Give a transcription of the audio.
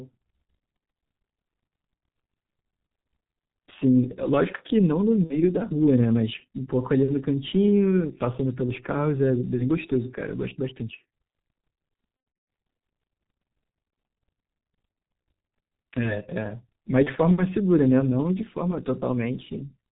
Sim, lógico que não no meio da rua, né? Mas um pouco ali no cantinho, passando pelos carros, é bem gostoso, cara. Eu gosto bastante. É, é. Mas de forma segura, né? Não de forma totalmente.